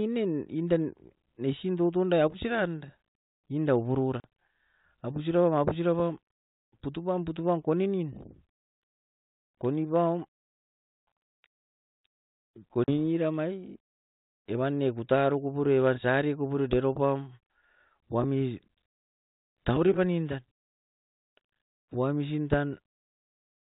nen indan nesin toutundae abusiranda inda opuroura. Abusiraum, abusira pam putupam, putupam koninin, konipaum koninira mai evan ne kutaru kupure bansare kupurio deropam. Wamis dauri panindan, wamsin tan,